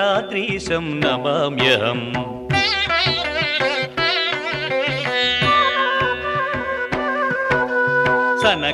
శేషాద్రీశం నమామ్యహం